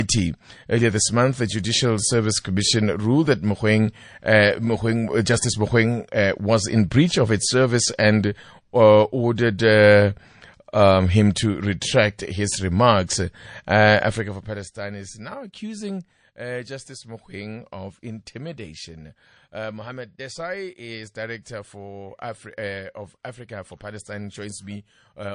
Committee. Earlier this month, the Judicial Service Commission ruled that Mogoeng, uh, Mogoeng, uh, Justice Mogoeng uh, was in breach of its service and uh, ordered. Uh, um, him to retract his remarks. Uh, Africa for Palestine is now accusing uh, Justice Mogoeng of intimidation. Uh, Muhammed Desai is director for Afri- uh, of Africa for Palestine. Joins me uh,